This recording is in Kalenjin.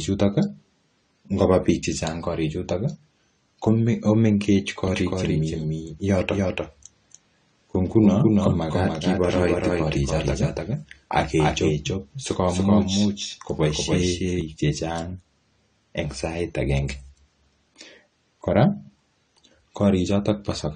ngoba biik chechang korichuto komengech korik chemi yoto ko ngunot komagat kiboroiti korichoto agechob sikomuch koboisie biik chechang en sait agenge. Kora korik choto bo